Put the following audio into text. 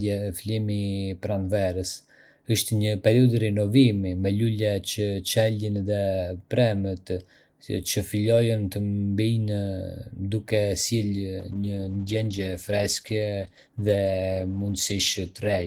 fillimi i pranverës. Është një periudhë rinovimi, me lule që çelin dhe pemët që fillojnë të mbijnë, duke sjellë një ndjenjë freskie dhe mundësish të